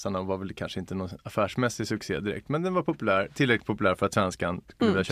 och var väl kanske inte någon affärsmässig succé direkt. Men den var populär, tillräckligt populär för att svenskan skulle mm, vilja köpa